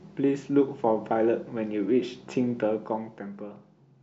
Please Look For Violet when YOU REACH Qing De Gong Temple